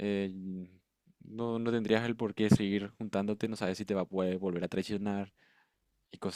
eh, no, no tendrías el por qué seguir juntándote, no sabes si te va a poder volver a traicionar y cosas